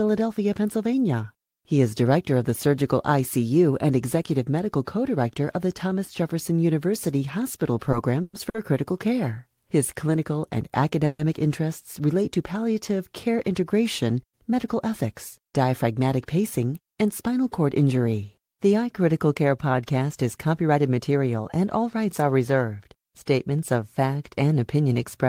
Philadelphia, Pennsylvania. He is director of the surgical ICU and executive medical co director of the Thomas Jefferson University Hospital programs for critical care. His clinical and academic interests relate to palliative care integration, medical ethics, diaphragmatic pacing, and spinal cord injury. The iCritical Care podcast is copyrighted material and all rights are reserved. Statements of fact and opinion expressed